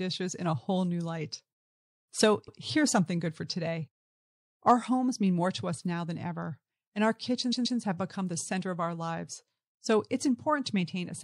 dishes in a whole new light. So here's something good for today. Our homes mean more to us now than ever, and our kitchens have become the center of our lives. So it's important to maintain a